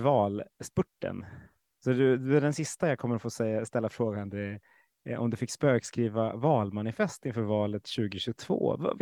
valspurten. Så du, du, är den sista jag kommer att få säga, ställa frågan det, eh, om du fick spökskriva valmanifest inför valet 2022.